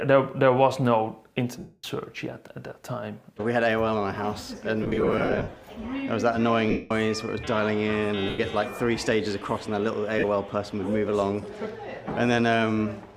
there, there, was no internet search yet at that time. We had AOL in our house and we were, there was that annoying noise where it was dialing in and get like three stages across and that little AOL person would move along. And then, um,